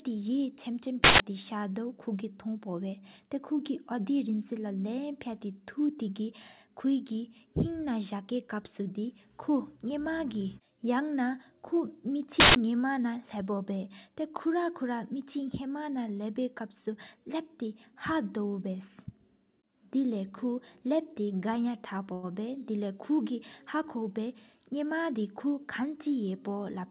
དེ་སྨོན་གསོས་ན་བའ་གོའི་ཀབ་ཟུ་དི། ཀུ་ཉི་མ་གི་ཡང་ན་མད་ཅི་ན་ཨ་མ་ན། ཁྲིར་ཕོ་འབའ་ཏེ་སྡོང་གཟིག་ཀབ་ཟུ། ཞིང་པ་ན་ལྷོང་སན་ལབ་ཏེ་ཅ་དགེ་བས། དེ་ལེ་ཀུ་ལབ་ཏེ་གང་ཡང་ཐོག་པོ་དུ། དེ་ལེ་ཀུ་གི་ཧ་ཀོ་མ་ཉམ་མ་བས་ཁུ། ཁན་ཆུ་ཡེ་པོ་ལབ་ཏེ་གི།